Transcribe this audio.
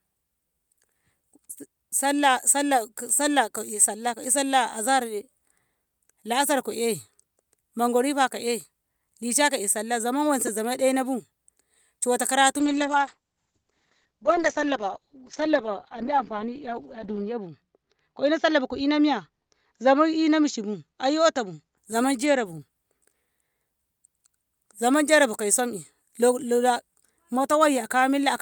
sallah- sallah sallah ko'e sallaah ko'e sallah azahar la'asar ko'e manriba ko'e isha ko'e sallah zaman wanse zaman 'dainobu cuta karatu Milla fa Banda sallah fa sallah ba Andi amfani a duniya bu ko Ina sallah bu ko Ina Miya zaman inaa mishi bu aiyota bu zaman jera bu zaman jera bu kaisom'i lo lo mato wayye aka Milla